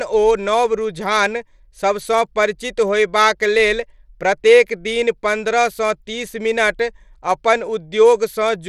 ओ नव रुझान सबसँ परिचित होयबाक लेल प्रत्येक दिन पन्द्रह सँ तीस मिनट अपन उद्योगसँ